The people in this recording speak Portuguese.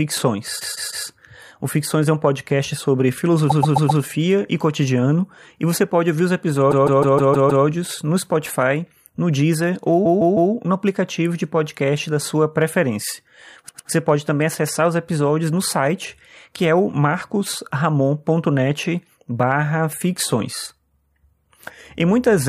Ficções. O Ficções é um podcast sobre filosofia e cotidiano e você pode ouvir os episódios no Spotify, no Deezer ou no aplicativo de podcast da sua preferência. Você pode também acessar os episódios no site, que é o marcosramon.net barra ficções. Em muitas